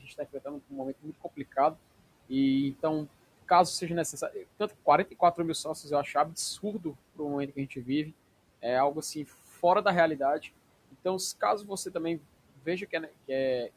gente está enfrentando um momento muito complicado. E então, caso seja necessário. Eh, tanto 44 mil sócios eu acho absurdo para o momento que a gente vive. É algo assim fora da realidade. Então, caso você também veja que é, né, que é,